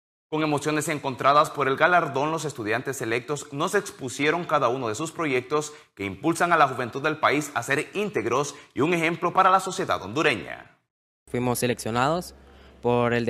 Con emociones encontradas por el galardón, los estudiantes electos nos expusieron cada uno de sus proyectos que impulsan a la juventud del país a ser íntegros y un ejemplo para la sociedad hondureña. Fuimos seleccionados por el